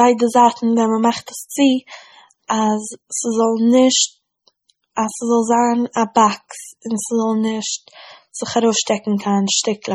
ביידע זייטן ווען מ'מאכט דאס צו, אז, ס'זאל נישט- אז ס'זאל זיין א באקס און ס'זאל נישט זיך ארויסשטעקן קיין שטיקלעך